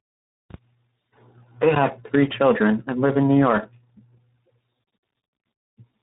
They have three children and live in New York.